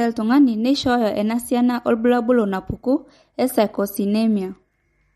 etung'ani neishooyo enasiana oorbulabul onaapuku eSarcosinemia.